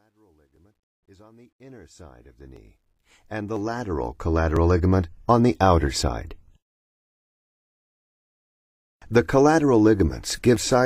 ligament is on the inner side of the knee, and the lateral collateral ligament on the outer side. The collateral ligaments give